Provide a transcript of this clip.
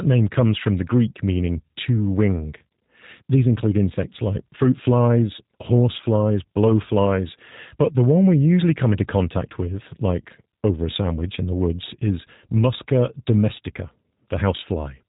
name comes from the Greek meaning two wing. These include insects like fruit flies, horse flies, blowflies, but the one we usually come into contact with, like over a sandwich in the woods, is Musca domestica, the housefly.